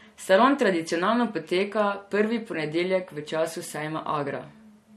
Salon tradicionalno poteka prvi ponedeljek v času sejma Agra.